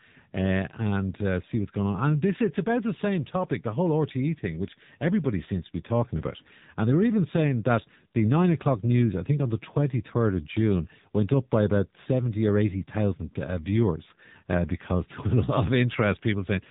uh, and uh, see what's going on. And this it's about the same topic, the whole RTE thing, which everybody seems to be talking about. And they were even saying that the nine o'clock news, I think on the twenty third of June, went up by about seventy or eighty thousand uh, viewers uh, because there was a lot of interest. People saying